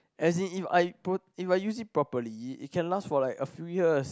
as in if I pro~ if I use it properly it can last for like a few years